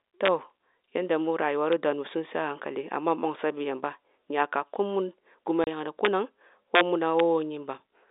toh yanda mu rayiwa ri dannisum sai a bankaki amma mbongsam bi yamba myaka kum gum ya yakni kunam who munam who ye nyimbam,